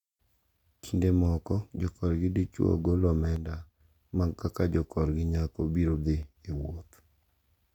Kinde moko jokorgi dichwo golo omenda mag kaka jokorgi nyako biro dhi e wuoth.